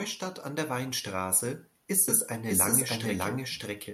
Neustadt an der Weinstraße ist es eine lange Strecke